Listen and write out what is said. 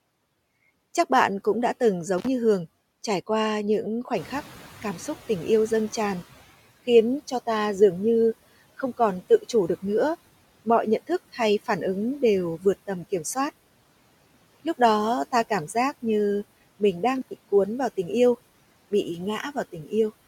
chắc bạn cũng đã từng giống như hường trải qua những khoảnh khắc cảm xúc tình yêu dâng tràn khiến cho ta dường như không còn tự chủ được nữa mọi nhận thức hay phản ứng đều vượt tầm kiểm soát Lúc đó ta cảm giác như mình đang cuốn vào tình yêu, bị ngã vào tình yêu.